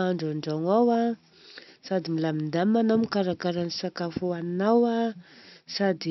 mahandro an-dragno ao a, sady milamindamina anao Mikarakara ny sakafo ohaninao a, sady